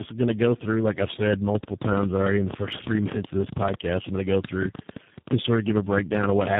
just going to go through, like I've said multiple times already in the first three minutes of this podcast, I'm going to go through just sort of give a breakdown of what